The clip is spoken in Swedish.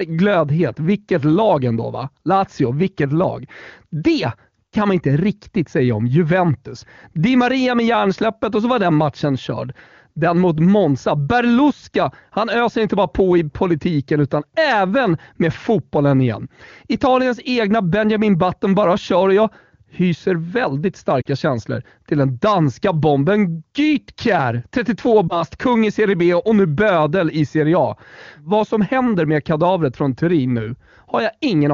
glödhet. Vilket lag ändå va? Lazio, vilket lag. Det kan man inte riktigt säga om Juventus. Di Maria med hjärnsläppet och så var den matchen körd. Den mot Monza. Berlusca, han öser inte bara på i politiken utan även med fotbollen igen. Italiens egna Benjamin Button bara kör och jag hyser väldigt starka känslor till den danska bomben Gytkjær, 32 bast, kung i Serie B och nu bödel i Serie A. Vad som händer med kadavret från Turin nu har jag ingen